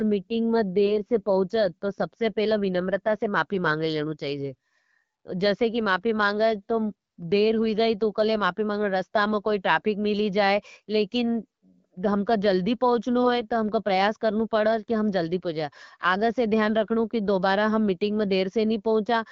मीटिंग में देर से पहुँचत, तो सबसे पहले विनम्रता से माफी माँगे लेनु चाहिज। जैसे कि माफी माँगे, तो देर हुई गई, तो कले माफी माँगे, रस्ता में कोई ट्राफिक मिली जाए, लेकिन हमका जल्दी पहुँचनो है, तो हमका प्रयास करना पड़े, कि हमे जल्दी पहुंचना। आगे से ध्यान रखनू, कि दोबारा हम मीटिंग में देर से नी पहुँचा,